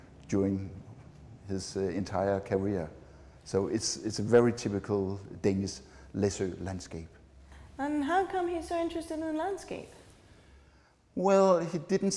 during his uh, entire career. So it's, it's a very typical Danish lesser landscape. And how come he's so interested in the landscape? Well, he didn't